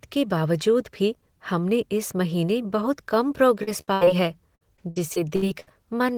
के बावजूद भी हमने इस महीने बहुत कम प्रोग्रेस पाई है, जिसे देख मन